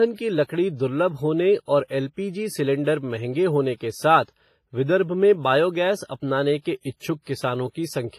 की लकड़ी दुर्लभ होने और एलपीजी सिलेंडर महंगे होने के साथ, विदर्भ में बायोगैस अपनाने के इच्छुक किसानों की संख्या